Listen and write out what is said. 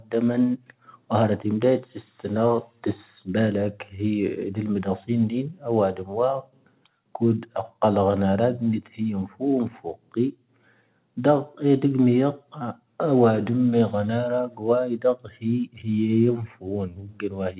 ⴰⴷ